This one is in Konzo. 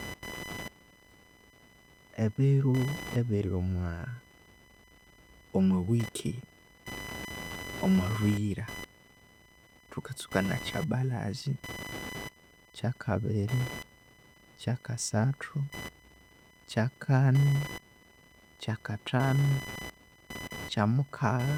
ebiru ebiri omwa wiki omwa lhuyira thukastuka na kyabalhaza, kyakabiri, kyakasathu, kyakani, kyakathanu, kyamukagha,